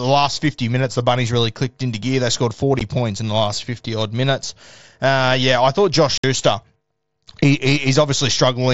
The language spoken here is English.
last 50 minutes, the Bunnies really clicked into gear. They scored 40 points in the last 50 odd minutes. Uh, yeah, I thought Josh Schuster he, he's obviously struggling